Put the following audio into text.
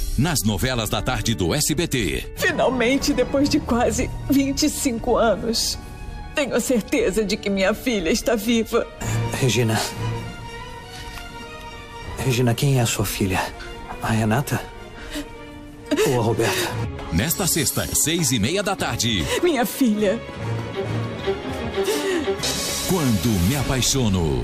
nas novelas da tarde do SBT. Finalmente, depois de quase 25 anos, tenho a certeza de que minha filha está viva. Regina. Regina, quem é a sua filha? A Renata? Ou a Roberta? Nesta sexta, seis e meia da tarde. Minha filha. Quando me apaixono.